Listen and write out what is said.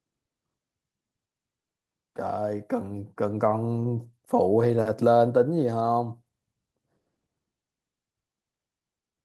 Trời, cần cần con phụ hay là lên tính gì không?